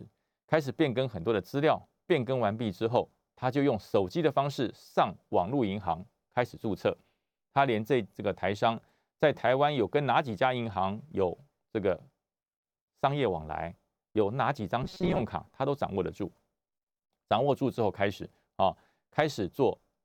开始变更很多的资料，变更完毕之后，他就用手机的方式上网络银行开始注册。他连这这个台商在台湾有跟哪几家银行有这个商业往来，有哪几张信用卡，他都掌握得住。掌握住之后，开始啊，开始做